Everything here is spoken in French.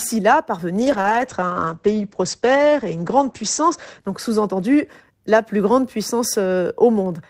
d'ici là parvenir à être un, pays prospère et une grande puissance, donc sous-entendu la plus grande puissance au monde.